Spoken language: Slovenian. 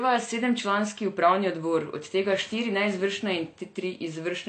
sedemčlanski upravni odbor, od tega štiri neizvršne in tri izvršne